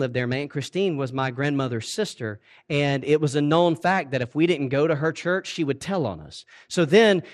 lived there. My Aunt Christine was my grandmother's sister, and it was a known fact that if we didn't go to her church, she would tell on us. So then,